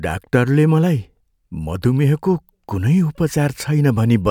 डाक्टरले मलाई मधुमेहको कुनै उपचार छैन भनी